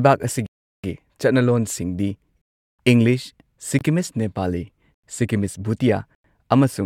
ꯂꯩꯕꯥꯛ ꯑꯁꯤꯒꯤ ꯆꯠꯅꯂꯣꯟꯁꯤꯡꯗꯤ ꯏꯪꯂꯤꯁ, ꯁꯤꯛꯀꯤꯃꯤꯁ ꯅꯦꯄꯥꯂꯤ, ꯁꯤꯛꯀꯤꯃꯤꯁ ꯚꯨꯇꯤꯌꯥ ꯑꯃꯁꯨꯡ